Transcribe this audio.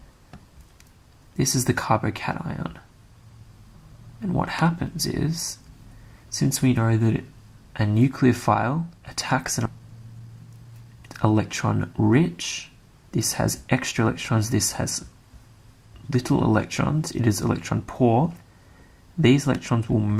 This is the carbocation. And what happens is, since we know that a nucleophile attacks an electron rich. This has extra electrons. This has little electrons. It is electron poor. These electrons will